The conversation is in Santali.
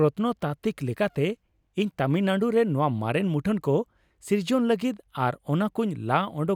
ᱯᱨᱚᱛᱱᱚᱛᱟᱛᱛᱤᱠ ᱞᱮᱠᱟᱛᱮ, ᱤᱧ ᱛᱟᱢᱤᱞᱱᱟᱲᱩ ᱨᱮ ᱱᱚᱶᱟ ᱢᱟᱨᱮᱱ ᱢᱩᱴᱷᱟᱹᱱ ᱠᱚ ᱥᱤᱨᱡᱚᱱ ᱞᱟᱹᱜᱤᱫ ᱟᱨ ᱚᱱᱟ ᱠᱚᱧ ᱞᱟ ᱚᱰᱳᱠ